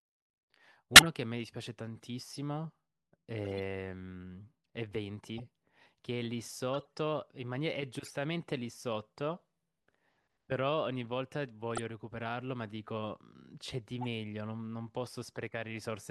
Uno che a me dispiace tantissimo è, è 20, che è lì sotto, in maniera, è giustamente lì sotto, però ogni volta voglio recuperarlo, ma dico "Mm, c'è di meglio, non, non posso sprecare risorse